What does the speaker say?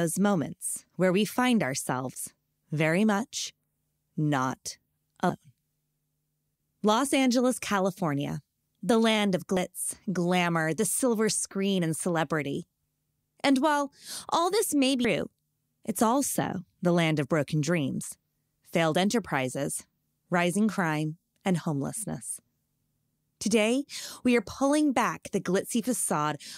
those moments where we find ourselves very much not alone. Los Angeles, California, the land of glitz, glamour, the silver screen, and celebrity. And while all this may be true, it's also the land of broken dreams, failed enterprises, rising crime, and homelessness. Today, we are pulling back the glitzy facade